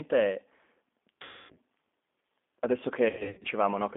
mente è adesso che dicevamo no, che